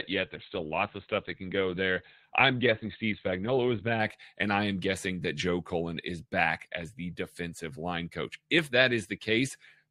yet. There's still lots of stuff that can go there. I'm guessing Steve Spagnuolo is back, and I am guessing that Joe Cullen is back as the defensive line coach. If that is the case,